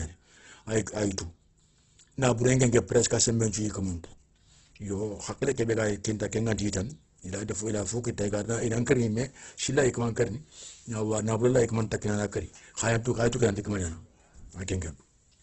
gnani, a ya tou. Nabouren nkénké a senbe presque ayi kamantou. Yo hakhilé kébé gayi kenta kénganti tane, i da fo kita ina nkéri yimé, si layi nkama nkérini, nabouré layi kaman takini a na kéri, khayatou ké nanti kamagnani ay ken kentou.